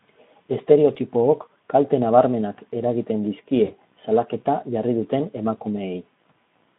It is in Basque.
Estereotipook kalte nabarmenak eragiten dizkie salaketa jarri duten emakumeei.